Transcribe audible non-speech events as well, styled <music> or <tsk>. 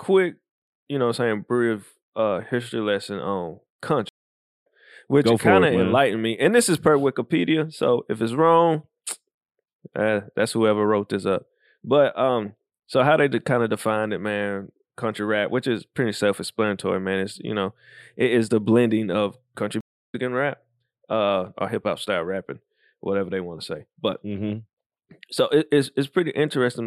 quick, you know, saying brief uh, history lesson on country which kind of enlightened me. And this is per Wikipedia, so if it's wrong, <tsk> uh, that's whoever wrote this up. But um, so how they kind of defined it, man, country rap, which is pretty self-explanatory, man. It's you know, it is the blending of country and rap, uh, or hip hop style rapping, whatever they want to say. But mm-hmm. so it, it's it's pretty interesting